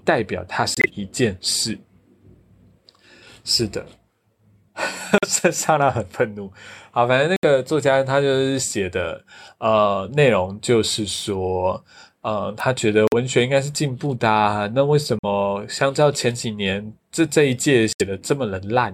代表它是一件事。是的，这刹那很愤怒。好，反正那个作家他就是写的，呃，内容就是说，呃，他觉得文学应该是进步的。那为什么相较前几年，这这一届写的这么的烂